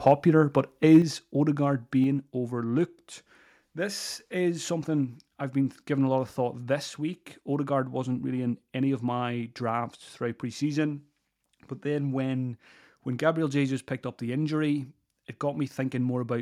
popular, but is Odegaard being overlooked? This is something I've been given a lot of thought this week. Odegaard wasn't really in any of my drafts throughout preseason, but then when when Gabriel Jesus picked up the injury, it got me thinking more about